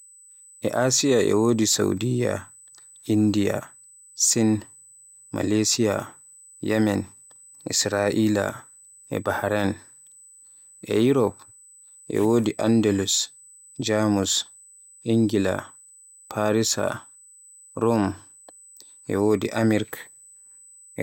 E Asiya e wodi Saudiyya, Indiya, Sin, Japan, Malesiya, Yemen, Isra'ila, e Bahrain. E Yurof e wodi Andalus, Jamus, Ingila, Faransa Rome, e wodi Amirk e